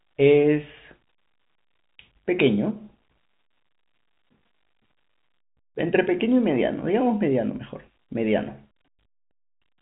Es pequeño. Entre pequeño y mediano, digamos mediano mejor. Mediano.